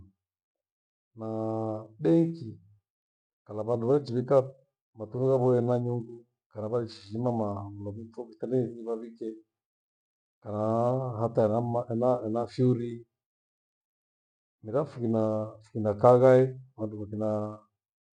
na benki kala vandu valechivika matundu yavo hena vyundu kana vali shimama mlovipho vitale thiwawikie kanaa hata erama ena- ena fyuri mira fukinaa fukinakhagha ehe handu kuthina